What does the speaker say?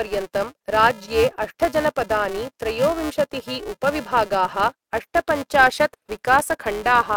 वर्षपर्यन्तं, राज्ये अष्टजनपदानि, त्रयोविंशतिः उपविभागाः, अष्टपञ्चाशत् विकासखण्डाः